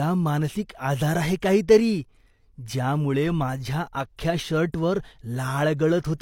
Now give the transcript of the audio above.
मानसिक आजार आहे काहीतरी, ज्यामुळे माझ्या अख्ख्या शर्टवर लाळ गळत होती